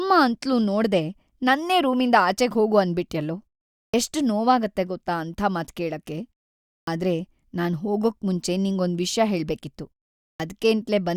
ಅಮ್ಮ ಅಂತ್ಲೂ ನೋಡ್ದೇ ನನ್ನೇ ರೂಮಿಂದ ಆಚೆ ಹೋಗು ಅಂದ್ಬಿಟ್ಯಲ್ಲೋ, ಎಷ್ಟ್‌ ನೋವಾಗತ್ತೆ ಗೊತ್ತಾ ಅಂಥ ಮಾತ್‌ ಕೇಳಕ್ಕೆ. ಆದ್ರೆ ನಾನ್‌ ಹೋಗಕ್ಮುಂಚೆ ನಿಂಗೊಂದ್‌ ವಿಷ್ಯ ಹೇಳ್ಬೇಕಿತ್ತು. ಅದ್ಕೇಂತ್ಲೇ